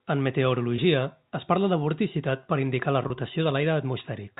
En meteorologia es parla de vorticitat per indicar la rotació de l'aire atmosfèric.